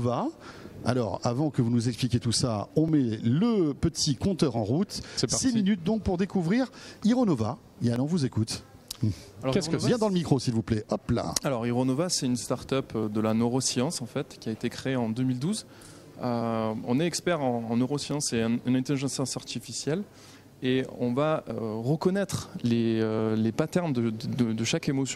Alors, avant que vous nous expliquiez tout ça, on met le petit compteur en route. Six minutes donc pour découvrir Ironova. Yann, on vous écoute. Alors, Qu'est-ce que Viens dans le micro, s'il vous plaît. Hop là. Alors, Ironova, c'est une startup euh, de la neuroscience, en fait, qui a été créée en 2012. Euh, on est expert en, neuroscience et en intelligence artificielle et on va euh, reconnaître les, euh, patterns de, chaque émotion